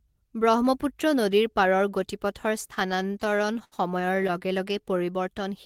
ব্ৰহ্মপুত্ৰ নদীৰ পাৰৰ গতিপথৰ স্থানান্তৰণ সময়ৰ লগে লগে পৰিৱৰ্তনশীল।